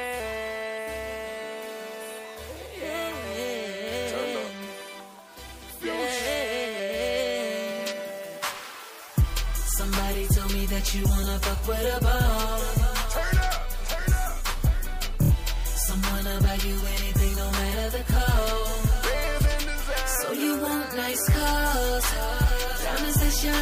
yeah. yeah. Somebody told me that you wanna fuck with a boss. Turn up, turn up, turn up. Someone about you anything, no matter the cost. So you want nice cars, diamonds that shine